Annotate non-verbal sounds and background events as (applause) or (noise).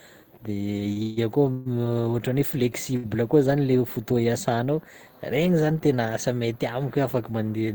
de iha koa (hesitation) hotrany hoe flexible koa zany le ho fotoa iasanao, regny zany tena asa mety amiko hoe afaky mandehandeha